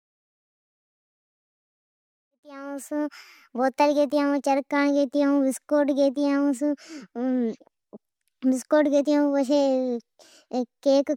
گیتے آئون بوتلا، چرکانڑ، گلاڑا کیک گیتے آئون ۔ بسکوٹ گیتے آئون پچھے کیک